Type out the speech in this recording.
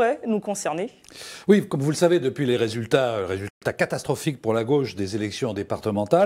nous concerner Oui, comme vous le savez, depuis les résultats, résultats catastrophiques pour la gauche des élections départementales,